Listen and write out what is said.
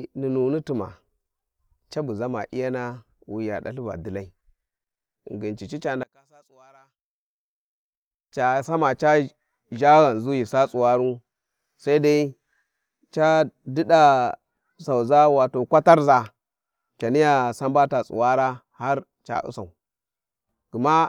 numuni tuma cabu zama I-yana wiya da uthi va dilai ghingin cici ca ndaka saa tsuwara ca sama ca zha ghanzu ghi sa tsuwaru, sai dai ca dida sauza wato kwatarza caniya salaba a ta tsuwara har a u`sau, gma